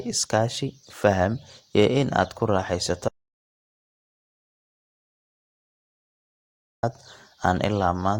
iskaashi, faham, iyo in aad ku raaxaysato farxad aan illaa